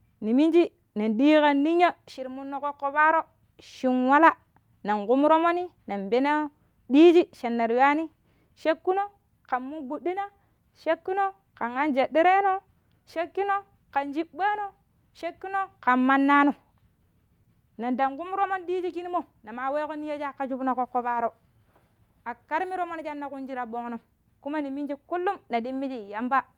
Ne miniji nen diina ƙan ninya shire mo̱nno̱ ƙoƙƙo paaro̱ shin wala nen ƙumu to̱mo̱ni nen peno̱ diiji shinne ta yiwaani sha̱kkino̱ kah mungbuddina sha̱kkino̱ ƙan anjeɗɗureeno̱ shakkino ƙan chiɓɓaano̱ sha̱kkine ƙan mannano̱ nendang ƙuma to̱mo̱n diiji kijima ne maa weeƙo ninya chira shubna ƙoƙƙo paaro̱. Akari murimuro̱ shi kunji ta bongno̱m. kuma ne miniji kullum ne dimiji yamba